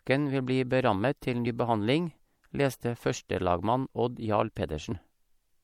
vil bli berammet til ny behandling , leste førstelagmann Odd Jarl Pedersen.